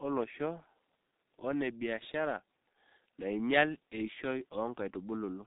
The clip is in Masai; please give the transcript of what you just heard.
o losho o nebiashara naainyial eishoi oo nkaitubulu.